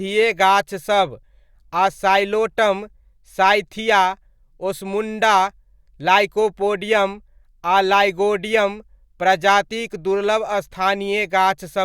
गाछसभ आ Psilotum, Cyathea, Osmunda, Lycopodium आ लाइगोडियम प्रजातिक दुर्लभ स्थानीय गाछसभ